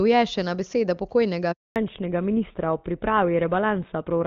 je še na besede pokojnega finančnega ministra ob pripravi rebalansa